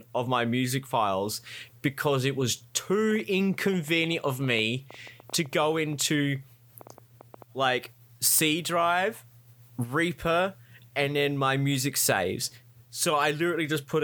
of my music files because it was too inconvenient of me to go into like C drive, Reaper, and then my music saves. So I literally just put